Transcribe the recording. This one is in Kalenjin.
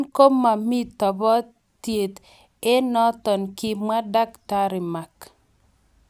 ko mami tobotiet eng notok,"kimwa Daktari Mark".